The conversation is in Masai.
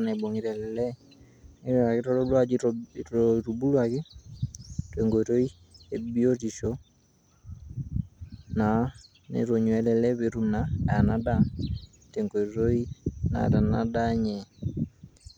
naibung'ita ele lee naa kitodolu ajo itubuluaki tenkoitoi ebiotisho naa netonyua ele lee petum naa ena daa tenkoitoi naata ena daa enye